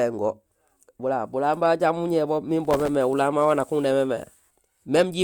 go bulaam. Bulaam babu jambi uñéér bo mé ulaam, même